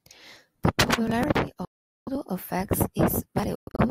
The popularity of model affects its value both